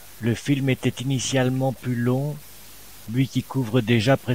Le film était initialement plus long, lui qui couvre déjà presque